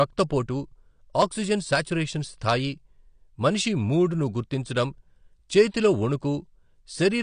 రక్తపోటు, oxygen saturation స్థాయి, మనిషి మూడ్ ను గుర్తించడం, చేతిలో ఒణుకు, శరీర